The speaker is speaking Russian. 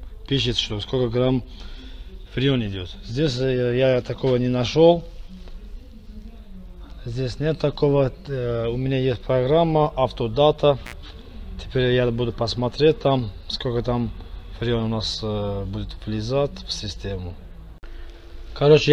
пишет, что сколько грамм фреон идет. Здесь э, я такого не нашел. Здесь нет такого. У меня есть программа автодата. Теперь я буду посмотреть там, сколько там фреон у нас будет влезать в систему. Короче,